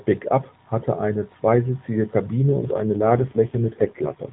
„Pick-up“ hatte eine zweisitzige Kabine und eine Ladefläche mit Heckklappe.